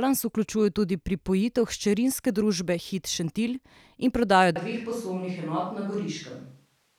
vključuje tudi pripojitev hčerinske družbe Hit Šentilj in prodajo dveh poslovnih enot na Goriškem.